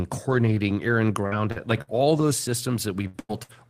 coordinating air and ground at like all those systems that we built